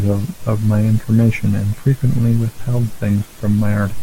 of my information and frequently withheld things from my articles.